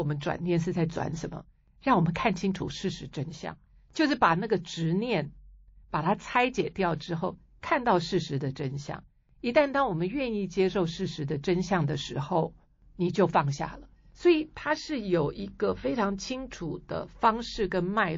们转念是在转什么？让我们看清楚事实真相，就是把那个执念，把它拆解掉之后，看到事实的真相。一旦当我们愿意接受事实的真相的时候，你就放下了。所以它是有一个非常清楚的方式跟脉